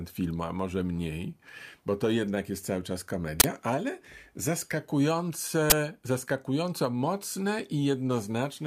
filmu, a może mniej, bo to jednak jest cały czas komedia, ale zaskakujące, zaskakująco mocne i jednoznaczne